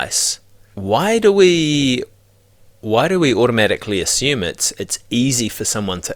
why do we why do we automatically assume it's it's easy for someone to